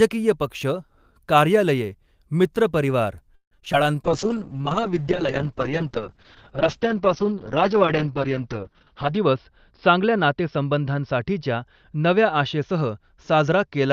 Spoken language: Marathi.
राजकीय पक्ष, कार्यालये, मित्रपरिवार, शाळांपासून महाविद्यालयांपर्यंत, रस्त्यांपासून राजवाड्यांपर्यंत, हा दिवस चांगल्या नातेसंबंधांसाठीच्या नव्या आशेसह साजरा केला